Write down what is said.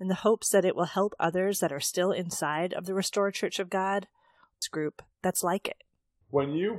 in the hopes that it will help others that are still inside of the Restored Church of God group that's like it. When you